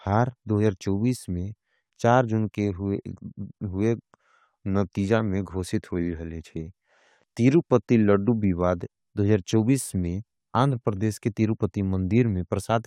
में, चार जुन के हुए नतीजा में घोसित हो लिए हले छे। तीरुपती लडु बिवाद में, आंद्रपर्देश के तीरुपती मंदीर में, परसाद